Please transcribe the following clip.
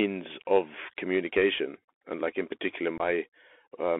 means of communication, and like in particular, my